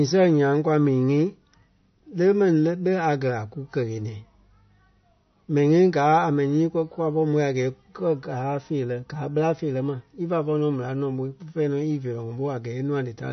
sɛŋ nyaŋ kwa mii ŋí le mɛni le ɓé a gɛ̀ a kú kɛ-ɣeniɛi. M̀ɛnii ŋí gaa a mɛni nyii ku- kúfa pɔri môi a gɛɛ kúwɔ gaa feerɛ gáa béla feerɛ ma. Ífa pɔri nɔ méla tɔnɔ ɓoi fɛ́ɛ nɔ í veerɛ ŋɔɔ ɓó a gɛɛ nûa dí táre